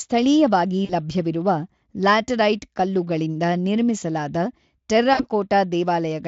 ಸ್ಥಳೀಯವಾಗಿ ಲಭ್ಯವಿರುವ ಲ್ಯಾಟರೈಟ್ ಕಲ್ಲುಗಳಿಂದ ನಿರ್ಮಿಸಲಾದ ಟೆರ್ರಾಕೋಟಾ ದೇವಾಲಯಗಳಿಗೆ